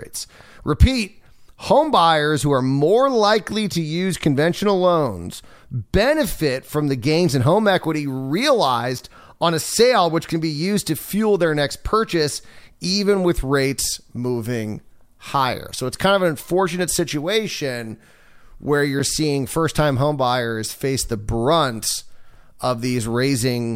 rates. Repeat, homebuyers who are more likely to use conventional loans benefit from the gains in home equity realized on a sale, which can be used to fuel their next purchase, even with rates moving higher. So it's kind of an unfortunate situation where you're seeing first time homebuyers face the brunt of these raising